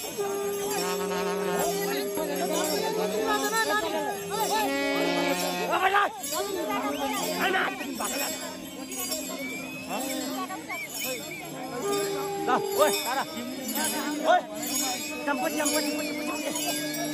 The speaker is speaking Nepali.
Woi, Sarah. Woi. Jemput, jemput, jemput, jemput.